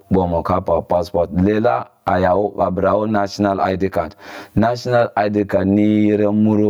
bomo ka pakh paspot lela a ya wo wa bira wo nashinal aidi kad, nashinal aidi kad niyi yara muro